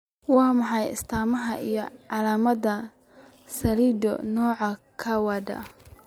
Waa maxay astaamaha iyo calaamadaha Sialidosis nooca kowaad?